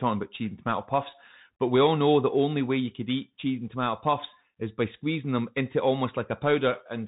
talking about cheese and tomato puffs, but we all know the only way you could eat cheese and tomato puffs is by squeezing them into almost like a powder and